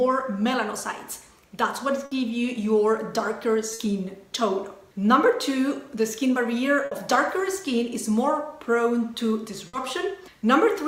more melanocytes. That's what gives you your darker skin tone. Number two, the skin barrier of darker skin is more prone to disruption Number